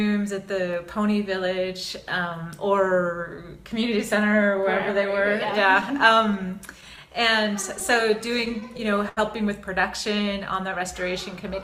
rooms at the Pony Village um, or community center or wherever, wherever they were. Yeah. yeah. Um, and so doing, you know, helping with production on the restoration committee,